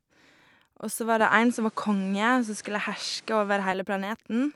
Og så var det en som var konge, og som skulle herske over heile planeten.